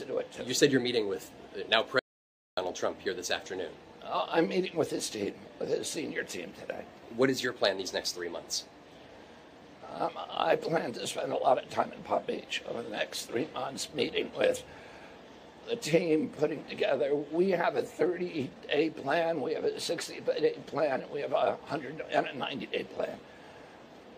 do it too. You said you're meeting with now Donald Trump here this afternoon. Uh, I'm meeting with his team, with his senior team today. What is your plan these next three months? Um, I plan to spend a lot of time in Palm Beach over the next three months meeting with the team putting together, we have a 30 day plan, we have a 60 day plan, we have a 190 day plan.